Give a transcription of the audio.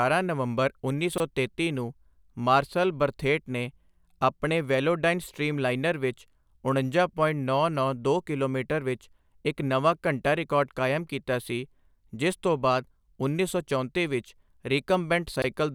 ਅਠਾਰਾਂ ਨਵੰਬਰ, ਉੱਨੀ ਸੌ ਤੇਤੀ ਨੂੰ ਮਾਰਸਲ ਬਰਥੇਟ ਨੇ ਆਪਣੇ ਵੈਲੋਡਾਈਨ ਸਟ੍ਰੀਮਲਾਈਨਰ ਵਿੱਚ ਉਣੰਜਾ ਪੋਇੰਟ ਨੌਂ ਨੌਂ ਦੋ ਕਿਲੋਮੀਟਰ ਵਿੱਚ ਇੱਕ ਨਵਾਂ ਘੰਟਾ ਰਿਕਾਰਡ ਕਾਇਮ ਕੀਤਾ ਸੀ, ਜਿਸ ਤੋਂ ਬਾਅਦ ਉੱਨੀ ਸੌ ਚੌਂਤੀ ਵਿੱਚ ਰਿਕਮਬੈਂਟ ਸਾਈਕਲ